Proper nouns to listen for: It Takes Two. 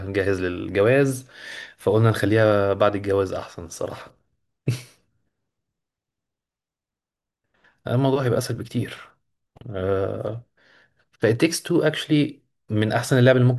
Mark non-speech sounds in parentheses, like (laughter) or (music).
هنجهز للجواز فقلنا نخليها بعد الجواز احسن الصراحة (laughs) الموضوع هيبقى اسهل بكتير آه ف It Takes Two actually من احسن اللعب اللي ممكن